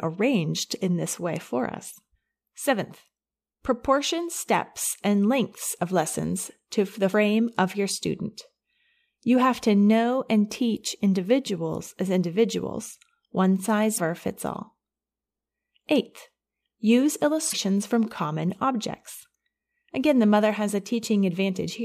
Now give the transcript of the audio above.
arranged in this way for us. Seventh, proportion steps and lengths of lessons to the frame of your student. You have to know and teach individuals as individuals. One size never fits all. Eighth, use illustrations from common objects. Again, the mother has a teaching advantage